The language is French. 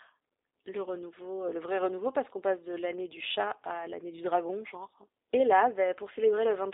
le renouveau, euh, le vrai renouveau, parce qu'on passe de l'année du chat à l'année du dragon, genre. Et là, ben, pour célébrer le 23